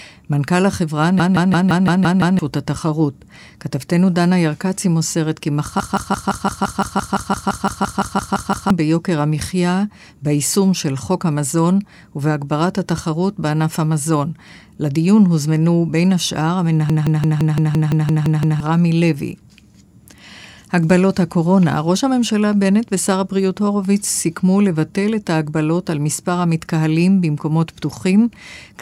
מנכ"ל החברה רשות התחרות. כתבתנו דנה ירקצי מוסרת כי מחר ביוקר המחיה, ביישום של חוק המזון ובהגברת התחרות בענף המזון. לדיון הוזמנו בין השאר המנהלים רמי לוי. הגבלות הקורונה, ראש הממשלה בנט ושר הבריאות הורוביץ סיכמו לבטל את ההגבלות על מספר המתקהלים במקומות פתוחים.